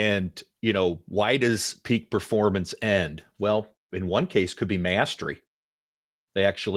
And, you know, why does peak performance end? Well, in one case could be mastery. They actually